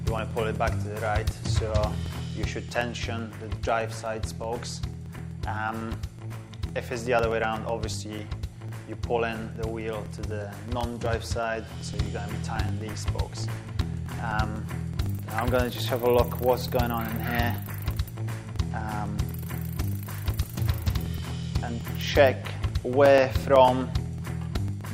you want to pull it back to the right, so you should tension the drive side spokes. Um, if it's the other way around, obviously you pull in the wheel to the non-drive side, so you're going to be tying these spokes. Um, I'm going to just have a look what's going on in here um, and check where from